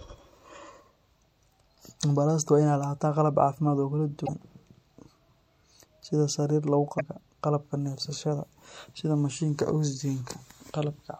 Ambalaasta waa in ay lahaataa qalab caafimaad oo kala duwan sida sariir lagu bukaanka, qalabka neefsashada sida mashiinka oxygen-ka, qalabka